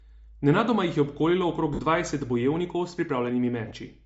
Nenadoma jih je obkolilo okrog dvajset bojevnikov s pripravljenimi meči.